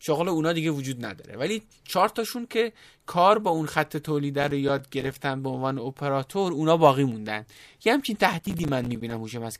شغل اونا دیگه وجود نداره ولی چهار تاشون که کار با اون خط تولید رو یاد گرفتن به عنوان اپراتور اونا باقی موندن یه همچین تهدیدی من میبینم هوش هست